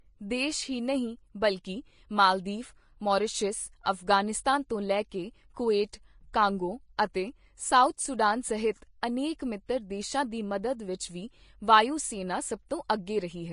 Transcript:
ਦੇਸ਼ ਹੀ ਨਹੀਂ ਬਲਕਿ ਮਾਲਦੀਵ, ਮਾਰੀਸ਼ਸ, ਅਫ਼ਗ਼ਾਨਿਸਤਾਨ ਤੋਂ ਲੈ ਕੇ ਕੁਵੈਤ, ਕਾਂਗੋ ਅਤੇ ਸਾਊਥ ਸੁਡਾਨ ਸਹਿਤ ਅਨੇਕ ਮਿੱਤਰ ਦੇਸ਼ਾਂ ਦੀ ਮਦਦ ਵਿੱਚ ਵੀ ਵਾਯੂ ਸੈਨਾ ਸਭ ਤੋਂ ਅੱਗੇ ਰਹੀ